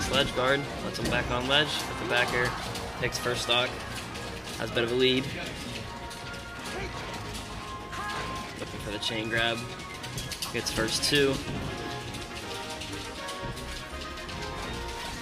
this ledge guard. lets him back on ledge. At the back here. Takes first stock. Has a bit of a lead. Looking for the chain grab. Gets first two.